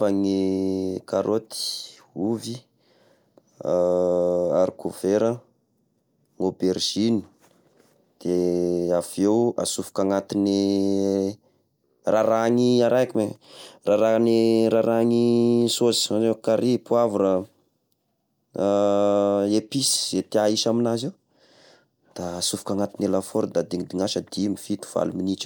ny karoty, ovy harikôvera, aubergine, de avy eo asofoka agnaty ny rarahigny araky mo eh rarahigny rarahigny sôsy izao kary, poavra, episy, zay tià hisy amignazy io, da asofoka agnaty ny lafôro da dignidigniasa dimy fito valo minitry